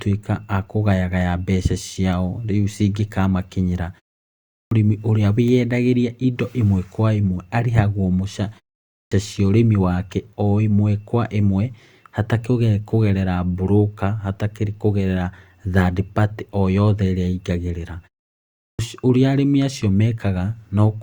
magatuĩka a kũgayagaya mbeca ciao, rĩu cingĩkamakinyĩra. mũrĩmi ũrĩa wĩyendagĩria indo ĩmwe kwa ĩmwe, arĩhagwo cia ũrĩmi wake, o ĩmwe kwa ĩmwe, hatarĩ kũgerera broker, hatakĩrĩ kũgerera third party o yothe ĩrĩa ĩingagĩrĩra. ũrĩa arĩmi acio mekaga no